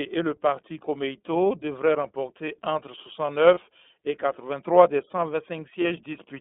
et le parti Komeito devraient remporter entre 69 et 83 des 125 sièges disputés